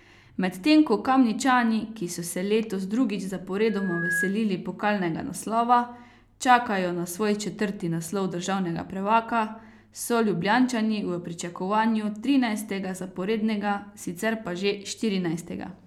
Medtem ko Kamničani, ki so se letos drugič zaporedoma veselili pokalnega naslova, čakajo na svoj četrti naslov državnega prvaka, so Ljubljančani v pričakovanju trinajstega zaporednega, sicer pa že štirinajstega.